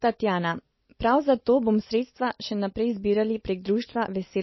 Tatjana: 'Prav zato bomo sredstva še naprej zbirali prek društva Vesele